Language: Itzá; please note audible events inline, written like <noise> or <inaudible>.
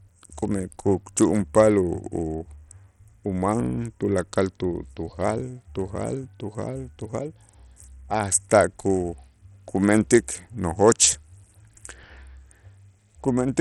<unintelligible> kuchu'unpal u- u- uman tulakal tu- tujal, tujal, tujal, tujal hasta ku- kumentik nojoch kumentik